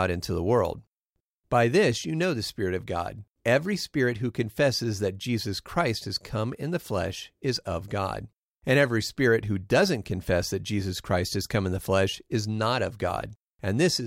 out into the world. By this you know the Spirit of God. Every spirit who confesses that Jesus Christ has come in the flesh is of God. And every spirit who doesn't confess that Jesus Christ has come in the flesh is not of God. And this